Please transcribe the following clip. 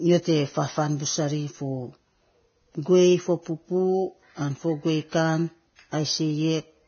nyo te fafaan bus rari fo guei, fo pupu an fo guei kan ai sei ee